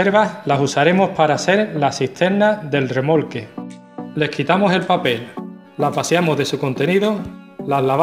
conservas las usaremos para hacer las cisternas del remolque. Les quitamos el papel, las vaciamos de su contenido, las